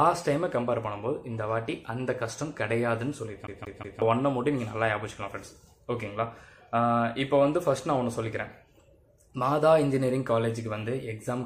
last டைமை compare பண்ணும்போது இந்த வாட்டி அந்த கஷ்டம் கிடையாதுன்னு சொல்லியிருக்காங்க ஒன்றை மட்டும் நீங்கள் நல்லா யாபிச்சுக்கலாம் ஃப்ரெண்ட்ஸ் ஓகேங்களா இப்போ வந்து ஃபஸ்ட் நான் ஒன்று சொல்லிக்கிறேன் மாதா இன்ஜினியரிங் காலேஜுக்கு வந்து எக்ஸாம்